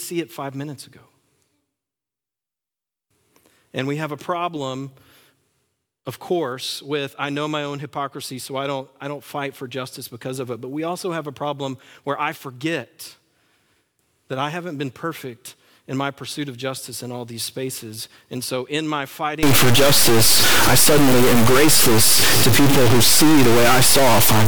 see it five minutes ago. And we have a problem, of course, with I know my own hypocrisy, so I don't, I don't fight for justice because of it. But we also have a problem where I forget that I haven't been perfect in my pursuit of justice in all these spaces. And so, in my fighting for justice, I suddenly am graceless to people who see the way I saw five